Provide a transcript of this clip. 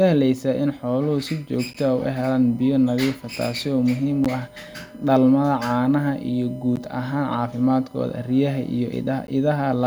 sahleysaa in xooluhu si joogto ah u helaan biyo nadiif ah, taasoo muhiim u ah dhalmada, caanaha, iyo guud ahaan caafimaadkooda. Riyaha iyo idaha